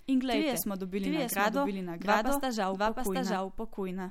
In glejte, trije smo dobili nagrado, dva pa sta žal pokojna.